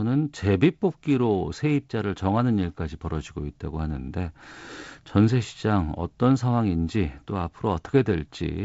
제비뽑기로 세입자를 정하는 일까지 벌어지고 있다고 하는데 전세 시장 어떤 상황인지 또 앞으로 어떻게 될지